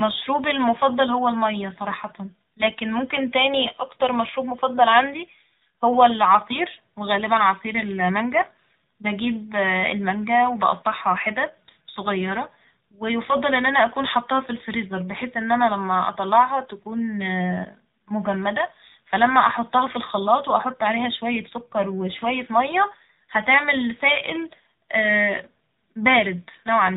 مشروبي المفضل هو المية صراحة ، لكن ممكن تاني أكتر مشروب مفضل عندي هو العصير ، وغالبا عصير ال- مانجه ، بجيب المانجه وبقطعها حتت صغيرة ، ويفضل إن أنا أكون حطاها في الفريزر بحيث إن أنا لما أطلعها تكون مجمدة فلما أحطها في الخلاط وأحط عليها شوية سكر وشوية مية هتعمل سائل بارد نوعا